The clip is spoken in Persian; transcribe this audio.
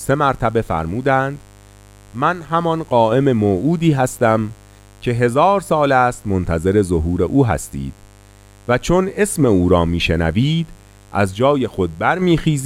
سه مرتبه فرمودند من همان قائم موعودی هستم که هزار سال است منتظر ظهور او هستید و چون اسم او را میشنوید از جای خود برمیخیزید